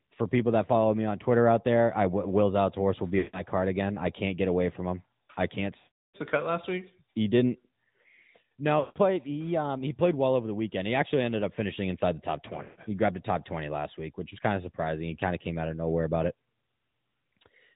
for people that follow me on Twitter out there, I w- Will Zalatoris will be card again. I can't get away from him. I can't it. the cut last week. He didn't. No, played. He um he played well over the weekend. He actually ended up finishing inside the top twenty. He grabbed a top twenty last week, which was kind of surprising. He kind of came out of nowhere about it.